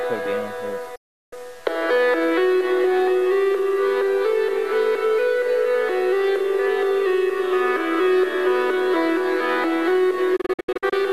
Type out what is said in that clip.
put here.